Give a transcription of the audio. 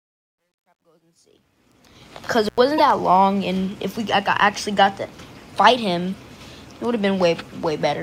Burntrap goes and see. Cause wasn't that long, and if we I got, actually got to fight him, it would have been way way better.